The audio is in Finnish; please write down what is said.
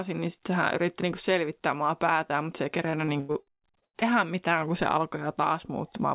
niin sitten sehän yritti niinku selvittää maa päätään, mutta se ei kerennyt niinku tehdä mitään, kun se alkoi jo taas muuttumaan